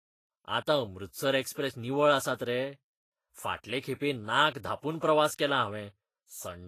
आतां अमृतसर एक्सप्रेस निवळ आसात रे? फाटलें खेपें नाक धांपून प्रवास केलां हांवें, संडास